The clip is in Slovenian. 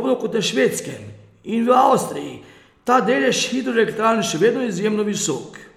kot na Švedskem in v Avstriji ta delež hidroelektrarn še vedno izjemno visok.